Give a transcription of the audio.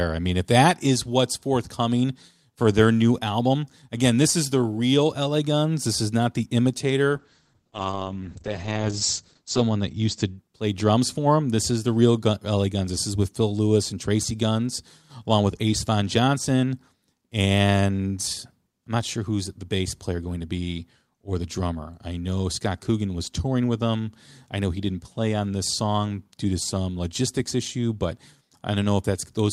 there. I mean, if that is what's forthcoming for their new album, again, this is the real LA Guns. This is not the imitator um, that has someone that used to play drums for him. This is the real Gun- LA Guns. This is with Phil Lewis and Tracii Guns, along with Ace Von Johnson, and I'm not sure who's the bass player going to be or the drummer. I know Scott Coogan was touring with them. I know he didn't play on this song due to some logistics issue, but I don't know if that's those